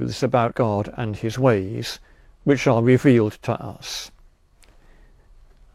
about God and his ways which are revealed to us.